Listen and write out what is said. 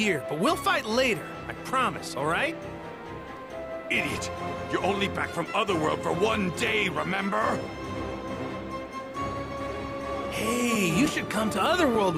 here, but we'll fight later, I promise, alright? Idiot! You're only back from Otherworld for one day, remember? Hey, you should come to Otherworld